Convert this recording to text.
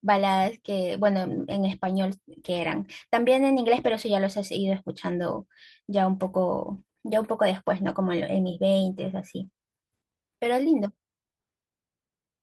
baladas que, bueno, en español que eran. También en inglés, pero eso ya los he ido escuchando ya un poco ya un poco después, ¿no? Como en, lo- en mis veintes, así. Pero lindo.